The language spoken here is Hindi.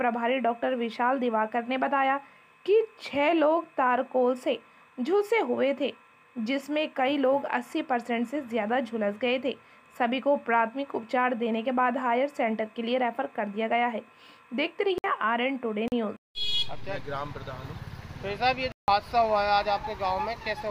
प्रभारी डॉक्टर विशाल दिवाकर ने बताया कि छह लोग तारकोल से झुलसे हुए थे जिसमें कई लोग 80 परसेंट से ज़्यादा झुलस गए थे सभी को प्राथमिक उपचार देने के बाद हायर सेंटर के लिए रेफर कर दिया गया है देखते रहिए आर एन टूडे न्यूज ग्राम प्रधान तो साहब ये जो हादसा हुआ है आज आपके गांव में कैसे